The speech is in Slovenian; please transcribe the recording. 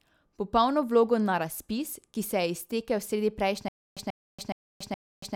Popolno vlogo na razpis, ki se je iztekel sredi prejšnjega